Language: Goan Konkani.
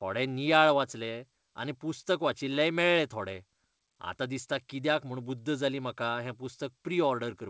थोडे नियाळ वाचले आनी पुस्तक वाचिल्लेय मेळ्ळे थोडे. आतां दिसता कित्याक म्हूण बुद्द जाली म्हाका हें पुस्तक प्री ऑर्डर